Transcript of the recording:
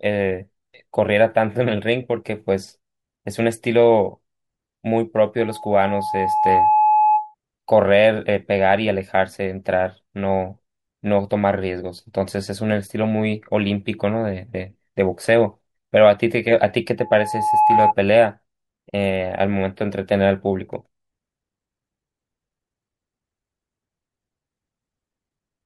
eh, corriera tanto en el ring porque pues es un estilo muy propio de los cubanos. Este, correr, eh, pegar y alejarse, entrar, no, no tomar riesgos. Entonces es un estilo muy olímpico, ¿no? De, de, de boxeo. Pero a ti, te, ¿qué- a ti qué te parece ese estilo de pelea eh, al momento de entretener al público?